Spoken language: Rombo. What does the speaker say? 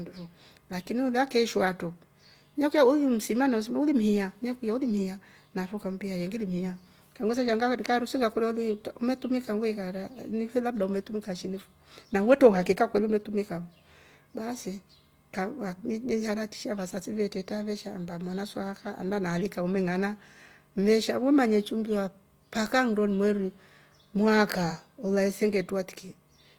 kundivo. lakini ulakeishwa watu wake uumzima na uzima ulimhia naukudia mhia navo kambia he ngilimia kiwoze zashanga akatokea harusi rakurorie to metumika ngwii hara ni kulabda umetumika shinifo na uweto uhakika kwani umetumika vo basi kauwa bikibiharati shava sasuve teta veshamba mwana swaka amanaalika umengana mesha umanya njechumbia mpaka ndo mwelu mwaka ulaisege twatikie